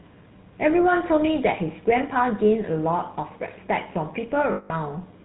everyone told me that his grandpa gained a lot of respect from people around